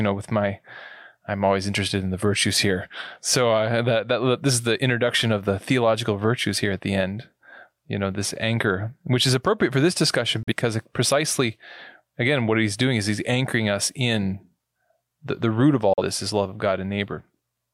know, with my I'm always interested in the virtues here. So uh, that, that this is the introduction of the theological virtues here at the end. You know, this anchor, which is appropriate for this discussion because precisely, again, what he's doing is he's anchoring us in the, the root of all this is love of God and neighbor.